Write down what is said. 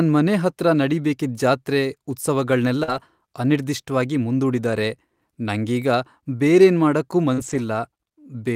ನನ್ಮನೆ ಹತ್ರ ನಡೀಬೇಕಿದ್ ಜಾತ್ರೆ, ಉತ್ಸವಗಳ್ನೆಲ್ಲ ಅನಿರ್ದಿಷ್ಟ್ವಾಗಿ ಮುಂದೂಡಿದಾರೆ, ನಂಗೀಗ ಬೇರೇನ್ ಮಾಡಕ್ಕೂ ಮನ್ಸಿಲ್ಲ..